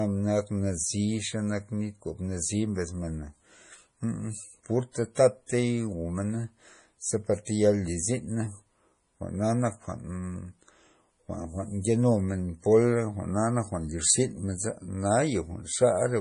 gab na nixa gab na kon nazi mbesna purta tatey jwu'mena ze tayal lizina jwa'na nak jwa'n nke numen pola jwa'na nak jwa'n nlir zyn za men jwa'naya nzo xala